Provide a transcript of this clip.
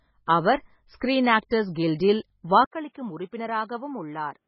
அவர் screen actors கில்டில் வாக்களிக்கும் உறுப்பினராகவும் உள்ளார்.